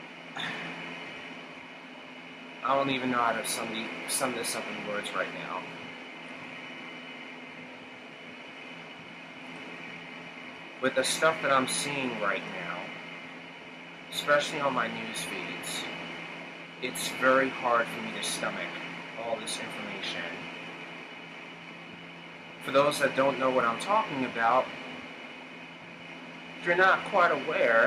I don't even know how to sum, sum this up in words right now. With the stuff that I'm seeing right now, especially on my news feeds, it's very hard for me to stomach all this information. For those that don't know what I'm talking about, if you're not quite aware,